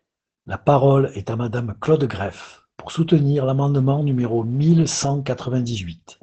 La parole est à Madame Claude Greff, pour soutenir l’amendement numéro mille cent quatre-vingt-dix-huit.